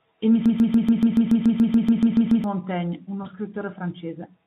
E mi Montaigne, uno scrittore francese